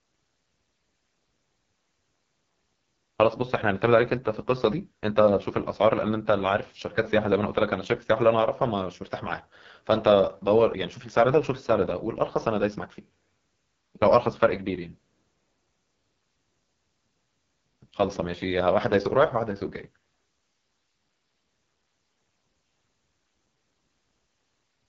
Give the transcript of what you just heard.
خلاص بص احنا هنعتمد عليك انت في القصه دي انت شوف الاسعار لان انت اللي عارف شركات سياحه زي ما انا قلت لك انا شركه السياحه اللي انا اعرفها ما مش مرتاح معاها فانت دور يعني شوف السعر ده وشوف السعر ده والارخص انا دايس معاك فيه لو ارخص فرق كبير يعني خلصه ماشي واحد هيسوق رايح وواحد هيسوق جاي